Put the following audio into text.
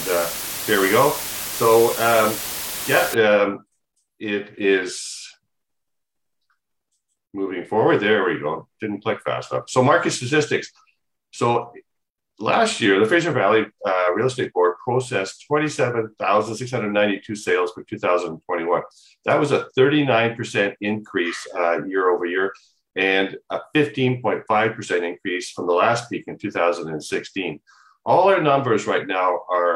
here we go. So um, yeah. Um, it is moving forward. There we go. Didn't click fast enough. So market statistics. So last year, the Fraser Valley uh, Real Estate Board processed 27,692 sales for 2021. That was a 39% increase uh, year over year and a 15.5% increase from the last peak in 2016. All our numbers right now are